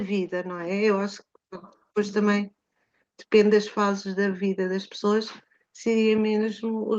vida, não é? Eu acho que depois também depende das fases da vida das pessoas, seria mesmo os